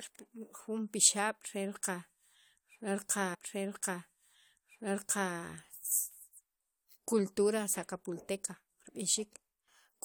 jun pixaab' re qa rel qa cultura sakapulteka rib'ixiik